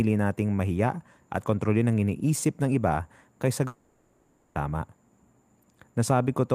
nating mahiya at kontrolin ang iniisip ng iba kaysa tama. Nasabi ko to